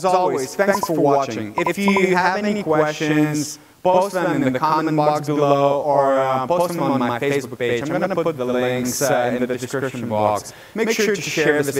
always, thanks for watching. If you have any questions post them in the comment box below or uh, post them on my Facebook page. I'm going to put the links uh, in the description box. Make sure to share this